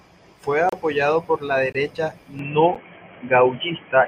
Fue apoyado por la derecha no gaullista